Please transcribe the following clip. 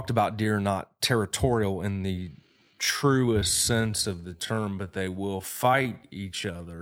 about deer not territorial in the truest sense of the term, but they will fight each other.